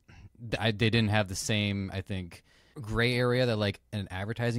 I, they didn't have the same, I think, gray area that like an advertising